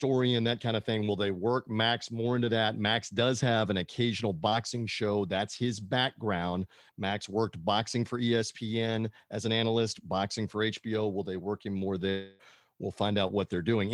historian, that kind of thing. Will they work Max more into that? Max does have an occasional boxing show. That's his background. Max worked boxing for ESPN as an analyst, boxing for HBO. Will they work him more there? We'll find out what they're doing.